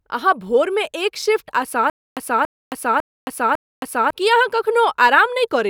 अहाँ भोरमे एक शिफ्ट आ साँझमे की अहाँ कखनौ आराम नहि करै